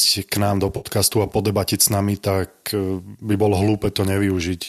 prísť k nám do podcastu a podebatiť s nami, tak e, by bolo hlúpe to nevyužiť.